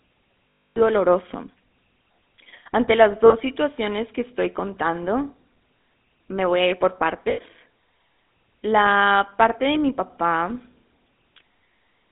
doloroso. Ante las dos situaciones que estoy contando, me voy a ir por partes. La parte de mi papá,